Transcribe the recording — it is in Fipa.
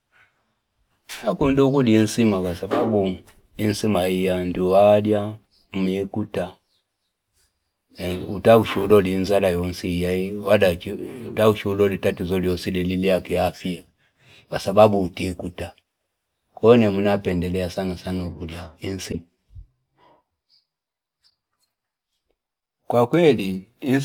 Nakunda ukulya insima kwa sababu ansima ya ndi walya umikuta utakusha ulole inzala yonsi iya wala utakusha ulole itatizo iyonsi lilya lya kiafya kwa sababu utikuta kwahiyo nemwi napendelea sana sana, insima kwakweli